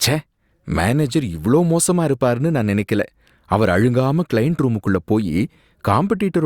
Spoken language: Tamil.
ச்சே, மேனேஜர் இவ்ளோ மோசமா இருப்பார்னு நான் நினைக்கல, அவர் அழுங்காம க்ளையண்ட் ரூம்குள்ள போயி காம்பெடிட்டரோட